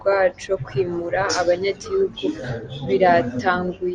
co kwimura abanyagihugu biratanguye